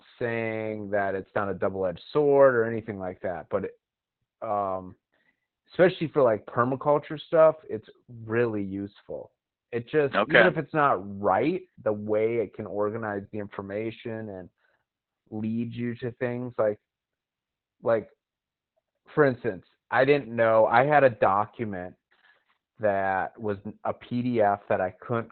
saying that it's not a double edged sword or anything like that, but it, um, especially for like permaculture stuff, it's really useful. It just, okay. even if it's not right, the way it can organize the information and lead you to things like like for instance i didn't know i had a document that was a pdf that i couldn't